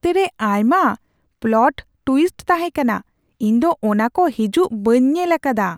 ᱪᱤᱛᱟᱹᱨ ᱨᱮ ᱟᱭᱢᱟ ᱯᱞᱚᱴ ᱴᱣᱤᱥᱴ ᱛᱟᱦᱮ ᱠᱟᱱᱟ ! ᱤᱧ ᱫᱚ ᱚᱱᱟᱠᱩ ᱦᱤᱡᱩᱜ ᱵᱟᱹᱧ ᱧᱮᱞ ᱟᱠᱟᱫᱟ ᱾